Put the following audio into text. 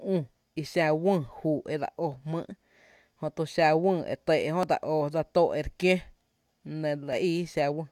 üü, i xa wÿÿ juu’ e dsa ó jmýý’, jötu xa wÿÿ e tɇɇ’ jö e dsa ó e dsa tóói’ ere kióó, la nɇ re lɇ ii xa wÿÿ.